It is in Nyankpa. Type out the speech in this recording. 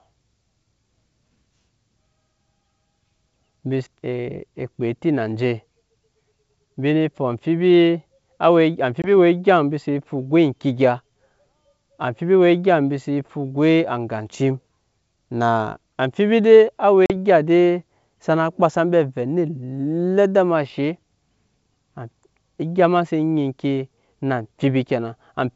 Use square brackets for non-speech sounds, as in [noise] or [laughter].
embi nee kpa eti na enje. embi nee fu amfibi. mbi nee amfibi á we amfibi we egya wanda [hesitation] ekpa eti a nje embi nee fu amfibi á we ambfi we egya embi see fu goi eŋke egya amfibi we egya mbi senee fu goi aŋga ecim na amfibi dei á we egya dei sana kpasa mbi avɛ ne elɛdama eshe egya ma sen nyi ŋke na amfibi kenan